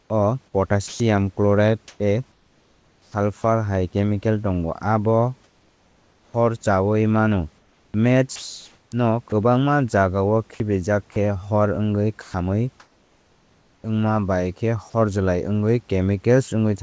o potassium chloride tei sulfar hai chemical tongo abo hór cháui mano. Match no kwbangma jagao khibijak khe hor wngui khamoui wngma bai khe hórjlai wngwi chemicals wngwi